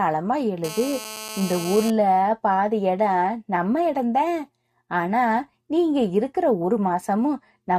தாராளமா எழுது இந்த ஊர்ல பாதி இடம் நம்ம தான் ஆனா நீங்க இருக்கிற ஒரு மாசமும்